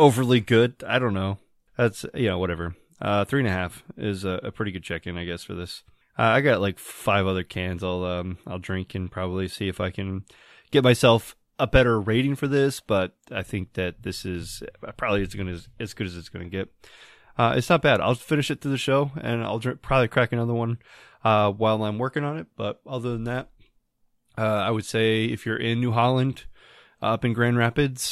overly good. I don't know. That's you know whatever. Uh, three and a half is a, a pretty good check in, I guess, for this. Uh, I got like five other cans. I'll um I'll drink and probably see if I can get myself a better rating for this, but I think that this is probably as good as as good as it's going to get. Uh, it's not bad. I'll finish it through the show and I'll drink, probably crack another one uh, while I'm working on it. But other than that, uh, I would say if you're in New Holland, up in Grand Rapids,